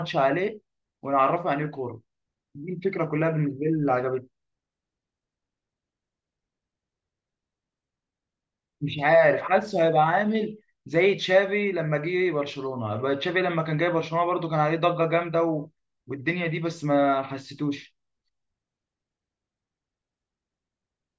عليه ونعرفه يعني إيه كورة دي الفكرة كلها بالنسبة لي اللي عجبتني مش عارف حاسه هيبقى عامل زي تشافي لما جه برشلونة بقى تشافي لما كان جاي برشلونة برضو كان عليه ضجة جامدة و... والدنيا دي بس ما حسيتوش